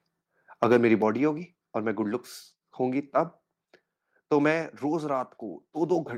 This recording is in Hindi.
अगर मेरी बॉडी होगी और मैं गुड लुक्स होंगी तब तो मैं रोज़ रात को दो दो